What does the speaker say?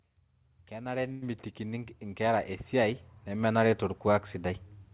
Kenare nemitikitini inkera esiai nemenare torkuak sidai